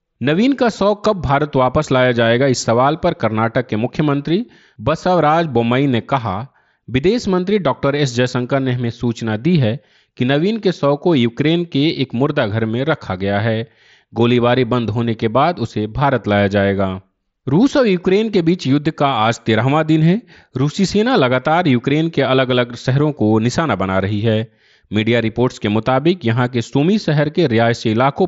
नवीन का शव कब भारत वापस लाया जाएगा इस सवाल पर कर्नाटक के मुख्यमंत्री बसवराज बोमई ने कहा विदेश मंत्री डॉक्टर एस जयशंकर ने हमें सूचना दी है कि नवीन के शव को यूक्रेन के एक मुर्दा घर में रखा गया है गोलीबारी बंद होने के बाद उसे भारत लाया जाएगा रूस और यूक्रेन के बीच युद्ध का आज तेरहवा दिन है रूसी सेना लगातार यूक्रेन के अलग अलग शहरों को निशाना बना रही है मीडिया रिपोर्ट्स के मुताबिक यहाँ के सुमी शहर के रिहायशी इलाकों